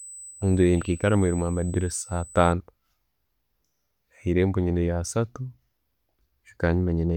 Enju gyenkwikaramu eyine amadiriisa ataano. Hairembo nyineho asaatu, kanjuma nyineho